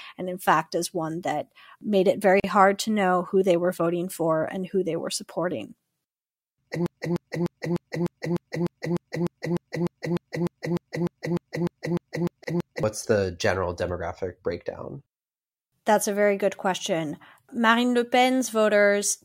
And in fact, as one that made it very hard to know who they were voting for and who they were supporting. And What's the general demographic breakdown? That's a very good question. Marine Le Pen's voters